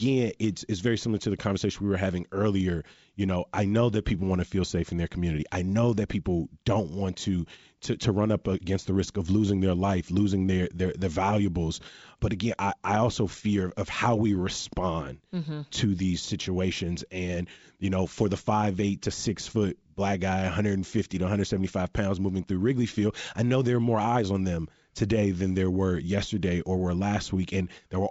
again, it's it's very similar to the conversation we were having earlier. You know, I know that people want to feel safe in their community. I know that people don't want to to, to run up against the risk of losing their life, losing their their, their valuables. But again, I, I also fear of how we respond mm-hmm. to these situations. And, you know, for the five eight to six foot black guy, 150 to 175 pounds moving through Wrigley Field, I know there are more eyes on them today than there were yesterday or were last week. And there were